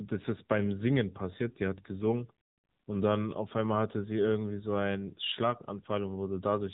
das ist beim Singen passiert. Die hat gesungen und dann auf einmal hatte sie irgendwie so einen Schlaganfall und wurde dadurch